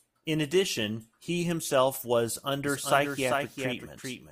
In addition, he himself was under psychiatric treatment.